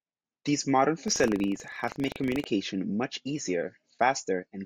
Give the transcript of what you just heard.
These modern facilities have made communication much easier, faster and